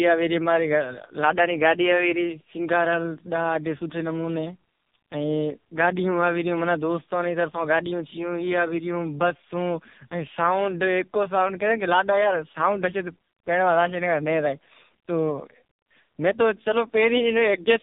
گڈیوں آیوں ریوں سائونڈ کہے کہ لاڈا یار سائونڈ ہوشے تو پیرنڑوا زاشے موں ایڈجسٹ